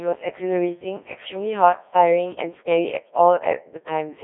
was exhilarating extremely hot tiring and scary all at the time